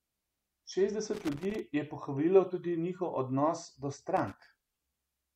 Šestdeset ljudi je pohvalilo tudi njihov odnos do strank.